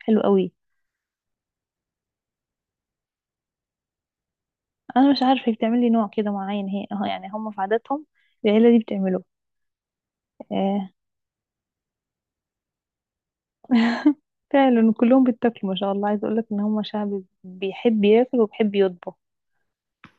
حلو قوي انا مش عارفه هي بتعمل لي نوع كده معين هي اه يعني هم في عاداتهم العيله دي بتعمله آه فعلا كلهم بيتاكلوا ما شاء الله عايز اقول لك ان هم شعب بيحب ياكل وبيحب يطبخ